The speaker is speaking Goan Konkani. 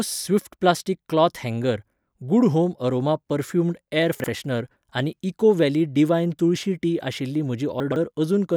स्विफ्ट प्लास्टीक क्लॉथ हँगर ,good home aroma perfumed air freshener आनी eco valley divine tulsi tea आशिल्ली म्हजी ऑर्डर अजून